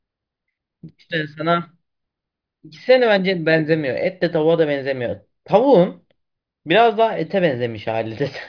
işte sana ikisine de bence benzemiyor. Et de tavuğa da benzemiyor. Tavuğun biraz daha ete benzemiş hali de.